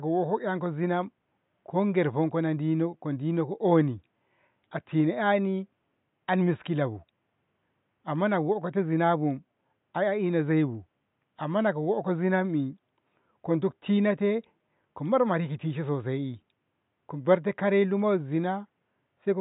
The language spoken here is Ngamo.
nako hoako zina lai gerfonko nadino ko dino ko oni atina 'yani an miskilabu amma nako hoakote zinabu ai a ina zaibu amma nako hoako zinammi ko dik tina tai ko marmarino sosai ko barte kare luma so zina saiko